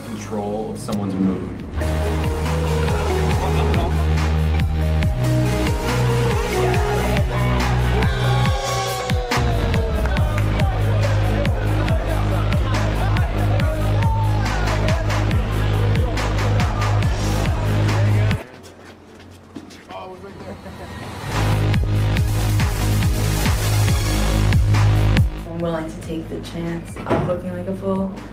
control of someone's mood. willing to take the chance of looking like a fool